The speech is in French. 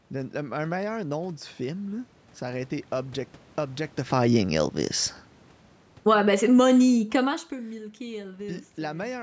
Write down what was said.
Le, un meilleur nom du film, ça aurait été object, Objectifying Elvis. Ouais, ben c'est Money. Comment je peux milker Elvis? la meilleure